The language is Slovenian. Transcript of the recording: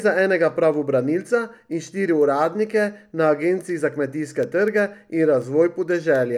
za enega pravobranilca in štiri uradnike na agenciji za kmetijske trge in razvoj podeželja.